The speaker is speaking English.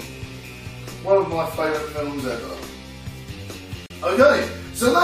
One of my favourite films ever. Okay, so